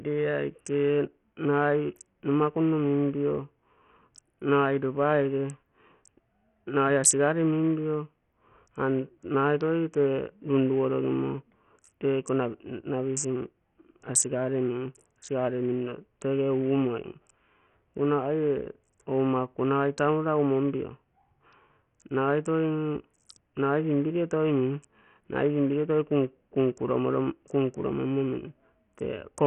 Tee aike nagai nimaku nno minpio, nagai lopa ege nagai asigure minpio, nagai toi tege linlugorogimo tee iko nabia asigare minno tege uumiom. Egu nagai oumaku nagai pinpirie toi kunkuromommo min tee